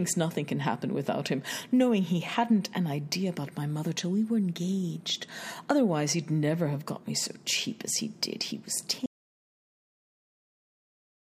thinks nothing can happen without him, knowing he hadn't an idea about my mother till we were engaged. Otherwise, he'd never have got me so cheap as he did. He was ten